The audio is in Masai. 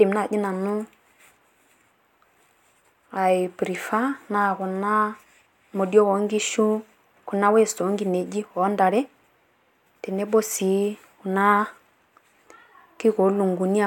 naaji nanu i prefer naa kuna modiok oo nkishu, kuna waste oo nkinejik o ntare, tenebo sii kuna kiik oo lukunguni.